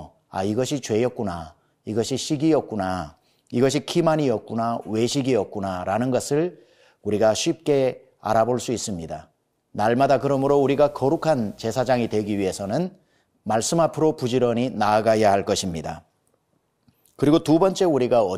아, 이것이 죄였구나. 이것이 시기였구나. 이것이 키만이었구나, 외식이었구나라는 것을 우리가 쉽게 알아볼 수 있습니다. 날마다 그러므로 우리가 거룩한 제사장이 되기 위해서는 말씀 앞으로 부지런히 나아가야 할 것입니다. 그리고 두 번째 우리가